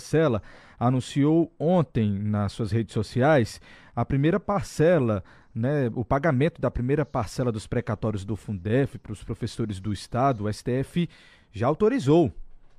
Sela anunciou ontem nas suas redes sociais a primeira parcela, né, o pagamento da primeira parcela dos precatórios do Fundef para os professores do Estado. O STF já autorizou.